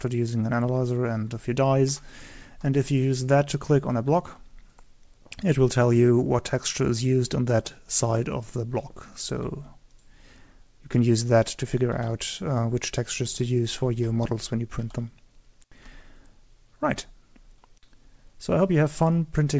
using an analyzer and a few dyes. And if you use that to click on a block, it will tell you what texture is used on that side of the block. So can use that to figure out uh, which textures to use for your models when you print them. Right. So I hope you have fun printing